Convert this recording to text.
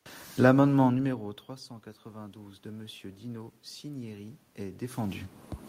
L’amendement numéro trois cent quatre-vingt-douze de Monsieur Dino Cinieri est défendu.